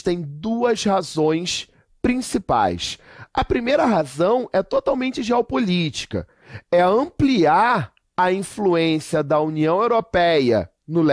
duas razões principais. A primeira razão é totalmente geopolítica. É ampliar a influência da União Europeia no